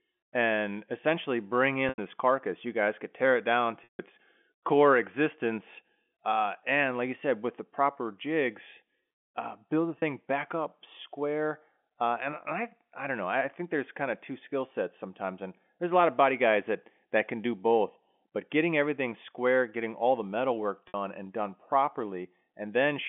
and essentially bring in this carcass. You guys could tear it down to its core existence uh, and like you said, with the proper jigs, uh, build the thing back up square. Uh, and I, I don't know. I think there's kind of two skill sets sometimes, and there's a lot of body guys that that can do both. But getting everything square, getting all the metal work done and done properly, and then